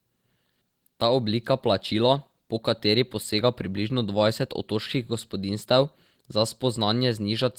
Ta oblika plačila, po kateri posega približno dvajset otoških gospodinjstev, za spoznanje zniža